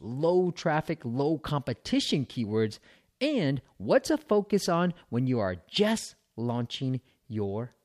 low traffic, low competition keywords, and what to focus on when you are just launching your